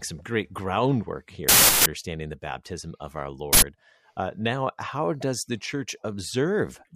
some great groundwork here for understanding the baptism of our Lord. Uh, now, how does the church observe